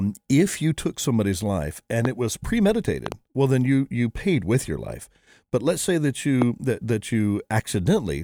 if you took somebody's life and it was premeditated, well, then you you paid with your life. But let's say that you that, that you accidentally